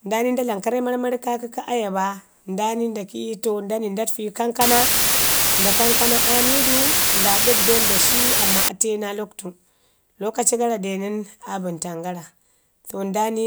Nda ni nda dlam karre marmari kaza ayaba nda ni nda ki'i to nda ni nda təfi kankan, nda kankan aa ni du nda ɗabdau nda shi amman atuye naa lakwtu lokaci deu nən, aa bəntan gara. To nda ni